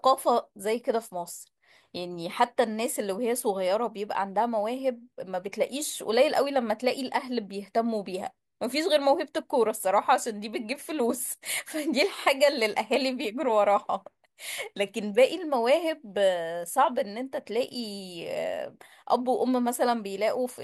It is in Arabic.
ثقافة زي كده في مصر يعني حتى الناس اللي وهي صغيرة بيبقى عندها مواهب ما بتلاقيش قليل قوي لما تلاقي الاهل بيهتموا بيها ما فيش غير موهبة الكورة الصراحة عشان دي بتجيب فلوس فدي الحاجة اللي الاهالي بيجروا وراها لكن باقي المواهب آه، صعب ان انت تلاقي آه، اب وام مثلا بيلاقوا في